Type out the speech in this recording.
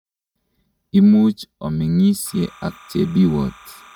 Imuch omeng'isye ak Chebiwott.